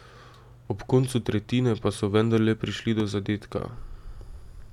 Ob koncu tretjine pa so vendarle prišli do zadetka.